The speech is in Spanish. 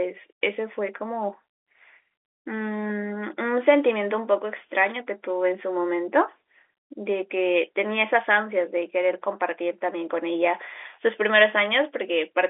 vez ese fue como mm, un sentimiento un poco extraño que tuve en su momento de que tenía esas ansias de querer compartir también con ella sus primeros años, porque